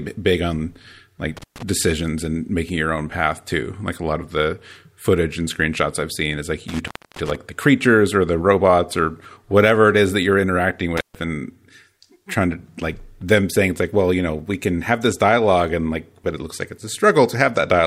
big on like decisions and making your own path too. Like a lot of the footage and screenshots I've seen is like like the creatures or the robots or whatever it is that you're interacting with and trying to like them saying it's like well you know we can have this dialogue and like but it looks like it's a struggle to have that